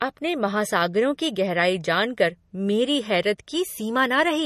अपने महासागरों की गहराई जान कर मेरी हैरत की सीमा न रही!